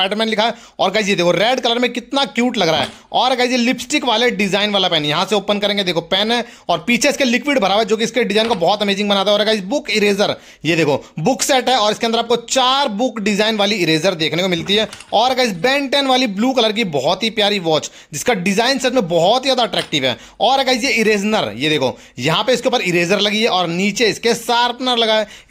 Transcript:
Spiderman लिखा है और गाइस ये देखो रेड कलर में कितना क्यूट लग रहा है और गाइस ये लिपस्टिक वाले डिजाइन वाला पेन यहाँ से ओपन करेंगे देखो पेन है और पीछे इसके लिक्विड भरा हुआ है जो कि इसके डिजाइन को बहुत अमेजिंग बनाता है और गाइस बुक इरेजर ये देखो बुक सेट है और इसके अंदर आपको चार बुक डिजाइन वाली इरेजर देखने को मिलती है और गाइस बेन वाली ब्लू कलर की बहुत ही प्यारी वॉच जिसका डिजाइन सेट में बहुत ही ज्यादा अट्रैक्टिव है और गाइज ये इरेजनर ये देखो यहाँ पे इसके ऊपर इरेजर लगी है और नीचे इसके शार्पनर लगा है